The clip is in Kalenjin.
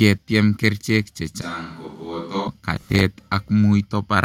Kiketyeem kericheek chechaang kopotoo katet ak muitoo